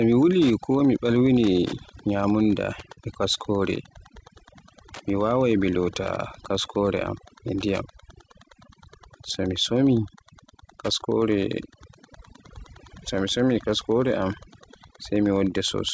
mi wuli ko mi ɓalwini nyamunda e kaskore, mi waawai mi loota kaskore am e ndiyam, so mi somi kaskore am, so mi somi kaskore nden sai mi wadda soso